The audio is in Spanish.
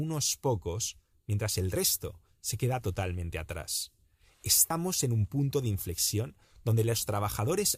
unos pocos, mientras el resto se queda totalmente atrás. Estamos en un punto de inflexión donde los trabajadores